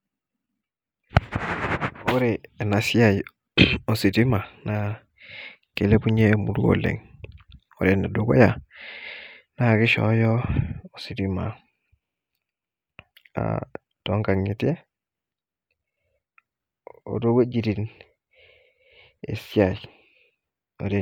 Ore enasia ositima na kilepunye emurua oleng amu ore enedukuya na kishooyo ositima tonkangitie otowietin esiai ore